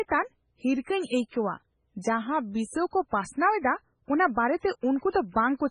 ᱪᱮᱛᱟᱱ ᱦᱤᱨᱠᱷᱟᱹᱧ ᱟᱹᱭᱠᱟᱹᱣᱟ ᱡᱟᱦᱟ ᱵᱤᱥᱟᱹᱣ ᱠᱚ ᱯᱟᱥᱱᱟᱣ ᱮᱫᱟ ᱚᱱᱟ ᱵᱟᱨᱮᱛᱮ ᱩᱱᱠᱩᱫᱚ ᱵᱟᱝᱠᱚ